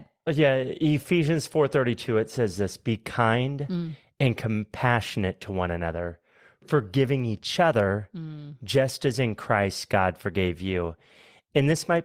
yeah, Ephesians 4:32 it says this, be kind mm. and compassionate to one another, forgiving each other, mm. just as in Christ God forgave you. And this might